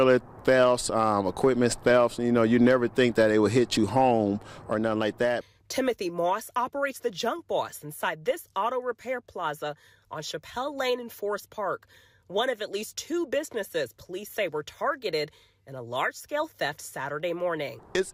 thefts, um, equipment thefts. You know, you never think that it would hit you home or nothing like that. Timothy Moss operates the Junk Boss inside this auto repair plaza on Chappelle Lane in Forest Park. One of at least two businesses police say were targeted in a large scale theft Saturday morning. It's